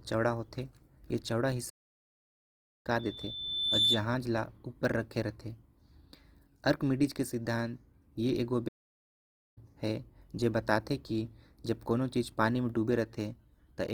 बड़ा होते चोदा होते। ए चौड़ा हिस्सा खिसका देते आऊ जहाज ल उपर रखे रहते। आर्कमिडीज के सिद्धांत ए एगो हे जे बताते। कीजे कौन चीज पानी म डूबे रहते त